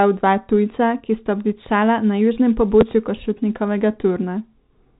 dva tujca, ki sta obtičala na južnem pobočju Košutnikovega turna.